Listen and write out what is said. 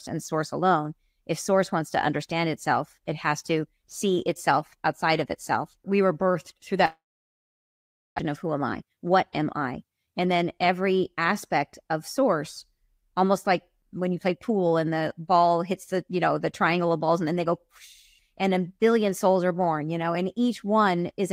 and source alone. If source wants to understand itself, it has to see itself outside of itself. We were birthed through that of who am I? What am I? And then every aspect of source, almost like when you play pool and the ball hits the, you know, the triangle of balls and then they go and a billion souls are born, you know, and each one is